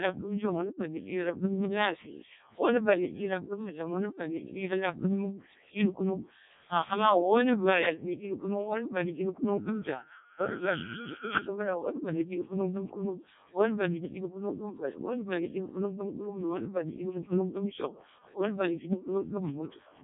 ƙu̱m njong, won vat nu̱ ɗyirap ƙu̱m myaasi, won vat nu̱ ɗyirap ƙu̱m, ɗyin kunung, nga khama won vat nu̱ ɗyin kunung, won vat nu̱ ɗyin kunung ƙu̱m da, won vat nu̱ ɗyin kunung ƙu̱m rap, won vat ɗyin kunung ƙu̱m kunung, won vat nu̱ ɗyin kunung ƙu̱m vat, won vat nu̱ ɗyin kunung ƙu̱m njong, won vat nu̱ ɗyin kunung ƙu̱m mut,